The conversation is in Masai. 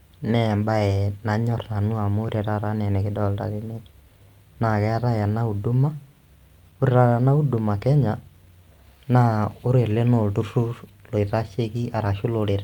nembaye nanyorr nanu amu ore taata enaa enikidolta tene naa keetae ena uduma ore taa tene uduma kenya naa ore ele nolturrur loitasheki arashu loret